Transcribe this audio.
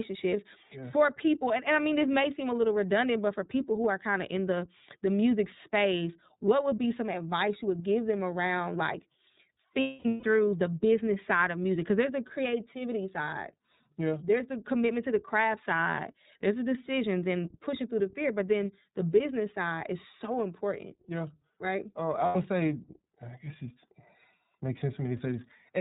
relationships yeah. for people. And, and I mean, this may seem a little redundant, but for people who are kind of in the the music space, what would be some advice you would give them around like? thinking through the business side of music because there's the creativity side. Yeah. There's the commitment to the craft side. There's the decisions and pushing through the fear, but then the business side is so important. Yeah. Right? Oh, uh, I would say I guess it makes sense for me to say this.